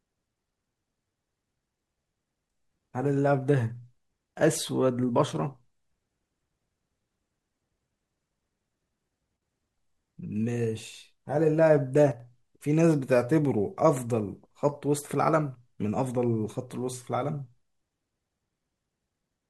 هل اللاعب ده أسود البشرة ماشي هل اللاعب ده في ناس بتعتبره أفضل خط وسط في العالم من أفضل خط الوسط في العالم